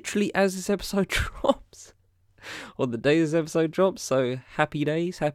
literally as this episode drops, or the day this episode drops. So happy days, happy